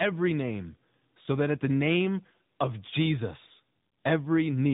every name, so that at the name of Jesus every